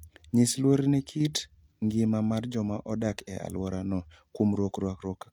Nyis luor ne kit ngima mar joma odak e alworano kuom rwakruok kaka